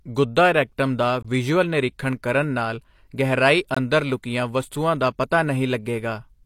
ਗੁੱਦਾ rectum ਦਾ visual ਨਿਰੀਖਣ ਕਰਨ ਨਾਲ ਗਹਿਰਾਈ ਅੰਦਰ ਲੁਕੀਆਂ ਵਸਤੂਆਂ ਦਾ ਪਤਾ ਨਹੀਂ ਲੱਗੇਗਾ।